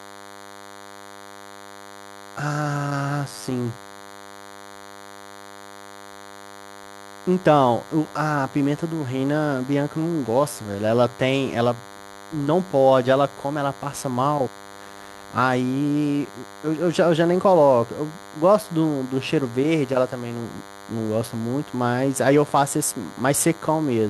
Ah, sim. Então, o- a pimenta do reino, a Bianca não gosta, velho. Ela tem, ela não pode, ela come, ela passa mal. Aí eu, eu já, eu já nem coloco. Eu gosto do, do cheiro verde, ela também não, não gosta muito, mas aí eu faço esse mais secão mesmo.